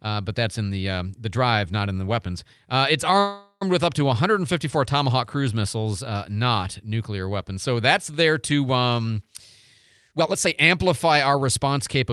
Uh, but that's in the um, the drive, not in the weapons. Uh, it's armed with up to 154 Tomahawk cruise missiles, uh, not nuclear weapons. So that's there to um, well, let's say amplify our response